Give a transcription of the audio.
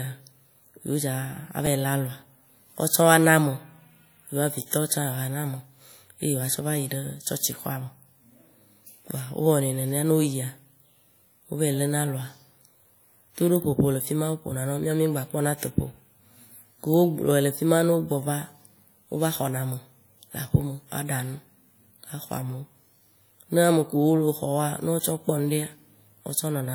yewo dza ava yi le alɔa, woawo tsã woa na ame, yewò vitɔwo tsã yewo ana ame ye yewo atsɔ va yi ɖe tsɔtsixɔa me. Kpoa wo wɔnɛ nenea, ne wo yia, wo va yi le na alɔa, toɖoƒoƒo le fima wo ƒona nɔwo, mìawo mì ŋgba kpɔna eteƒe o. Ke wo gblɔɛ le fima ne wo gbɔ va, wo va xɔ na ame le aƒeme woa ɖa nu axɔ wo. Ne amekewo wo le xɔ woa, ne wo tsã kpɔ ŋɖea, wo tsɔ nɔna